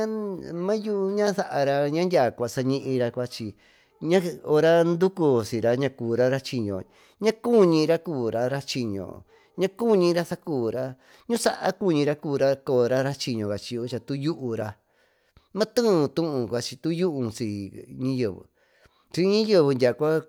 dyacua sañiyra cuachi saacuba docuyo siyra saa cubira raschiño raa cuñira cubira raschiño naa cunyra sacubira ñu saa cuñi cubira raschiño tu yuura mateeyo tuú yuun syi ñayeve syi ñayeve